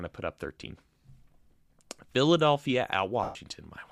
to put up 13. Philadelphia at Washington, my